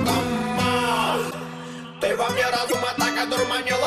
одурманила